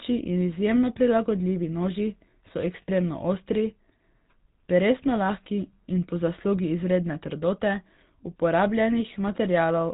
in izjemno prilagodljivi noži so ekstremno ostri, peresno lahki in po zaslugi izredne trdote uporabljenih materialov